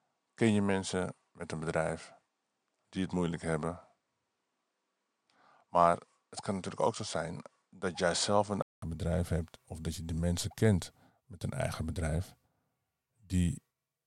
Ken je mensen met een bedrijf die het moeilijk hebben? Maar het kan natuurlijk ook zo zijn dat jij zelf een eigen bedrijf hebt of dat je de mensen kent met een eigen bedrijf, die